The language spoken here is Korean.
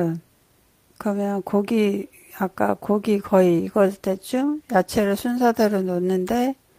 그러면 고기, 아까 고기 거의 익을 때쯤 야채를 순서대로 놓는데